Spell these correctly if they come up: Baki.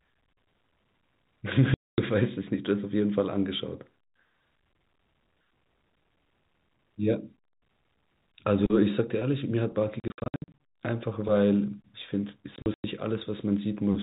Du weißt es nicht, du hast auf jeden Fall angeschaut. Ja, also ich sag dir ehrlich, mir hat Barki gefallen. Einfach weil ich finde, es muss nicht alles, was man sieht, muss